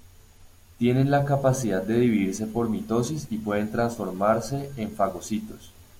Tienen la capacidad de dividirse por mitosis y pueden transformarse en fagocitos.